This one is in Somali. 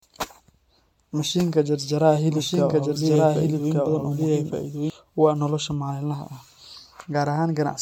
Mashinka jarjaraha hilibka waxa uu leeyahay faa'iidooyin badan oo muhiim u ah nolosha maalinlaha ah, gaar ahaan ganacsiyada